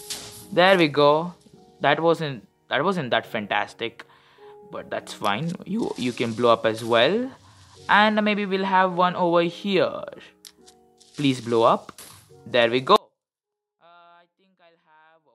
there we go that wasn't that wasn't that fantastic but that's fine you you can blow up as well and maybe we'll have one over here please blow up there we go uh, I think I'll have